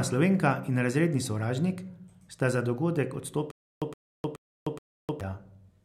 Slovenka in Razredni sovražnik sta za dogodek odstopila